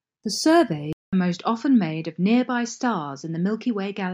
The surveys are most often made of nearby stars in the Milky Way